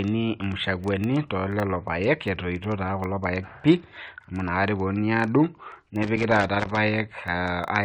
imushakwani etoito taa kulo paek pii. amu ina kata epuonunui aadung',nepiki taata irpaek